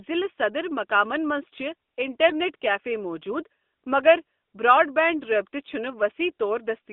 ضِلع صدر مقامن منٛز چھِ انٹرنیٹ كیفے موجوٗد ، مگر براڈ بینڈ رٲبطہٕ چھُنہٕ وصیح طور دٔستِیاب